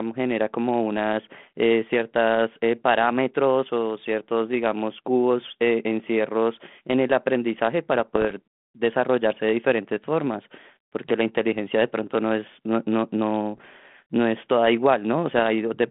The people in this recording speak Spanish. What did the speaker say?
genera como unas eh, ciertas eh, parámetros o ciertos, digamos, cubos, eh, encierros en el aprendizaje para poder desarrollarse de diferentes formas, porque la inteligencia de pronto no es, no, no, no, no es toda igual, ¿no? O sea, hay de